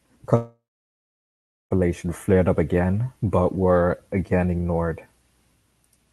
population flared up again but were again ignored.